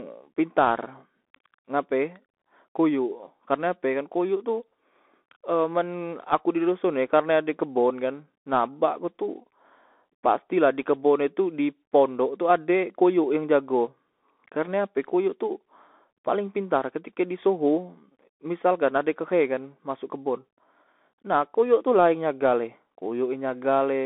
pintar ngape koyok karne ape kan koyok tu e men aku di doson e karne ade kebon kan nah bak ku tu pastilah di kebon e tu di pondok tu ade koyok yang jago karne ape koyok tu paleng pintar ketike di soho misalkan ade kehe kan masok kebon nah koyok tula yang nyagal e koyok yang nyagal e